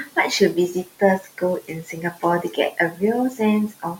where should visitors go in Singapore to get a real sense of